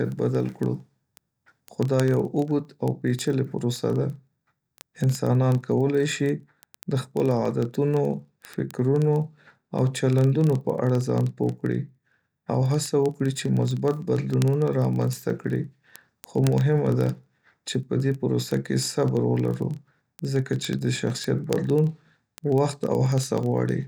بدل کړو، خو دا یو اوږد او پیچلی پروسه ده. انسانان کولی شي د خپلو عادتونو، فکرونو او چلندونو په اړه ځان پوه کړي او هڅه وکړي چې مثبت بدلونونه رامنځته کړي، خو مهمه ده چې په دې پروسه کې صبر ولرو، ځکه چې د شخصیت بدلون وخت او هڅه غواړي.